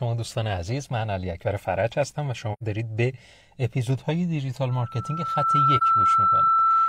شما دوستان عزیز من علی اکبر فرج هستم و شما دارید به اپیزودهای دیجیتال مارکتینگ خط یک گوش میکنید